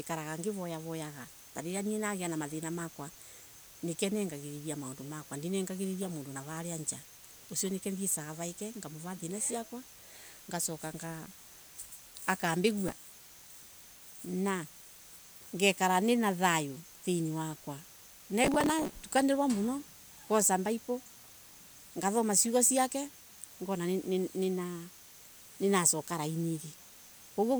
mbikalaga ngivoyaga ta lilia nagia na mathina makwa nike ningagagiirira ndinenga giriria mundu nav alia njaa ucio nike thiesaga vaai ke ngamova thina ciakwa ngacoka akambigue na ngekara nina thayo thiini wakwa neguo natukanilia muno ngosa bible ngathoma ciugo ciake ngona nina cooka laini koguo